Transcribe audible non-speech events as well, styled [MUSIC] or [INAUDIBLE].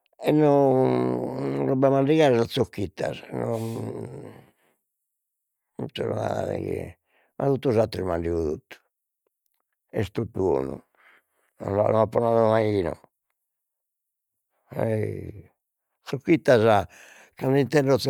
e [HESITATION] roba 'e mandigare non zocchittas no [UNINTELLIGIBLE] ma totu s'atteru mandigo totu est totu 'onu, no no apo nadu mai chi no [HESITATION] zocchittas cando intendo